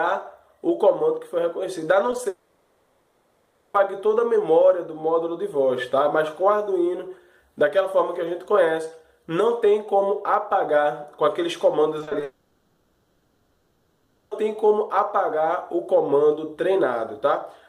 o comando que foi reconhecido, a não ser apague toda a memória do módulo de voz, tá? Mas com o Arduino, daquela forma que a gente conhece, não tem como apagar com aqueles comandos ali, tem como apagar o comando treinado, tá?